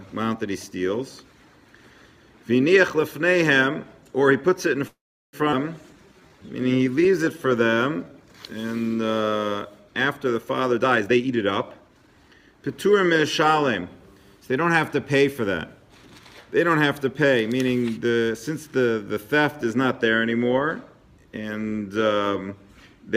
amount that he steals. Viniach Lefnehem, or he puts it in front them, meaning he leaves it for them, and uh, after the father dies, they eat it up. Petur Mishalem. So they don't have to pay for that they don't have to pay, meaning the, since the, the theft is not there anymore, and um,